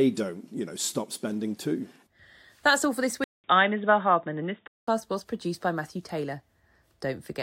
don't, you know, stop spending too. That's all for this week. I'm Isabel Hardman, and this podcast was produced by Matthew Taylor. Don't forget